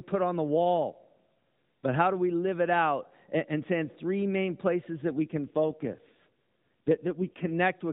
put on the wall, but how do we live it out and, and saying three main places that we can focus, that, that we connect with